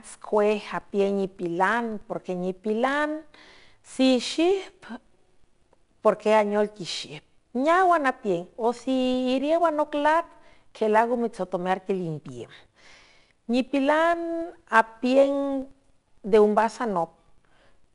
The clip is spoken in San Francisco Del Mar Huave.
cuej apieng nipilan porque nipilan sixijp porque anol quixip neáwan apiüng o siiriow anoclat que lango mitsotomear quil inpiüw nipilan apién nde umbas anop